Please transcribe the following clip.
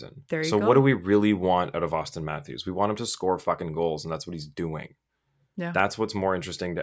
There you so go. what do we really want out of Auston Matthews? We want him to score fucking goals, and that's what he's doing. Yeah, that's what's more interesting to